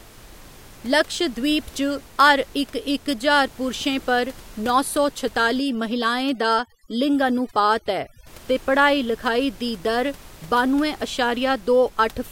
लक्षद्वीप च हर इक इक ज्हार पुरशें पर नौ सौ छताली महिलाएं दा लिंगानुपात ऐ ते पढ़ाई लखाई दी दर बानुए अशारिया दो अट्ठ